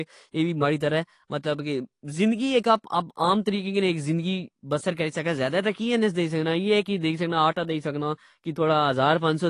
اے وی ماڑے ترہ مظلب کہ زندگی اک کہ عام طریقے کی زندگی بسر کری سکہ زئدہ تہ کیا نا دئی سکنا کہ اییہ کج دئی سکنا آٹا دئی سکنا زار پنج سو